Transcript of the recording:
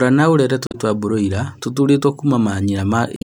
na ũrere twa broila tũtũrĩtwo kuma manyina ma